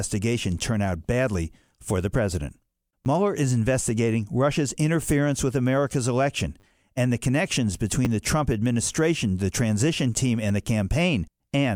investigation turn out badly for the president. Mueller is investigating Russia's interference with America's election and the connections between the Trump administration, the transition team, and the campaign, and